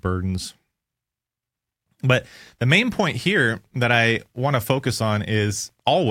burdens. But the main point here that I want to focus on is